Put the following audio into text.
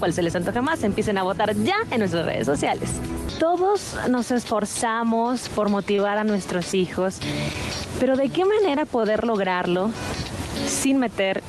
¿Cuál se les antoja más? Empiecen a votar ya en nuestras redes sociales. Todos nos esforzamos por motivar a nuestros hijos, pero ¿de qué manera poder lograrlo sin meter